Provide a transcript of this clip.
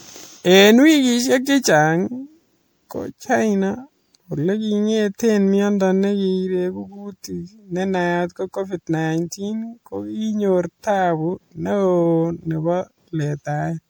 En wikishek chechang ii ko China olekingeten Miondo nieregu kutik nenayat ko Covid 19 kokinyor tabu neo nebo letaet